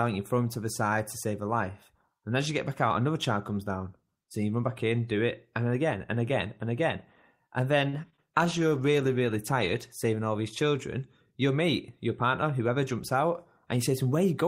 out and you throw him to the side to save a life. And as you get back out, another child comes down. So you run back in, do it, and again, and again, and again. And then as you're really, really tired saving all these children, your mate, your partner, whoever jumps out, and you say to them, Where are you